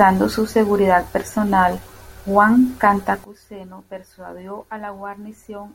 su seguridad personal, Juan Cantacuceno persuadió a la guarnición